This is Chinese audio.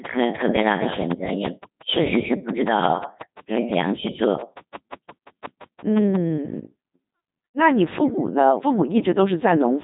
特特别大的选择，也。确实是不知道该怎样去做。嗯，那你父母呢？父母一直都是在农